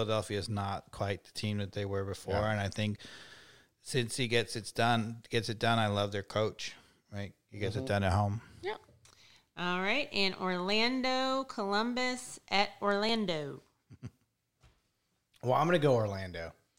Philadelphia is not quite the team that they were before, yeah. and I think Cincy gets it done, gets it done. I love their coach, right? He gets mm-hmm. it done at home. Yeah. All right, and Orlando, Columbus at Orlando. well, I'm going to go Orlando.